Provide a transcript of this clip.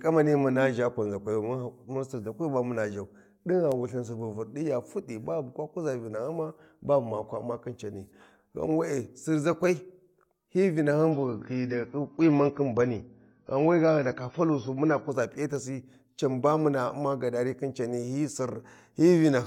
ƙamani muna ʒha kwanʒakwayu mun mun Sirʒakwi ba muna ʒhau ɗin Wulthan Subu ghi vurɗi ya fuɗɗi ba bu kwa kuʒa vinaghima, ba bu ma kwa umma khin cani. Ghan we e Sirz’akwai hyi Vinahyin bu ghi khiyi daga kwi ban khin mani, gha we ga ghi ndaka falusu muna kuʒa piyataso can ba muna umma gadari khin ca ni hyi Sir, hyi Vinahyun